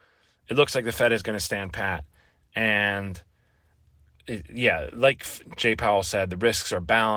it looks like the Fed is going to stand pat. And it, yeah, like Jay Powell said, the risks are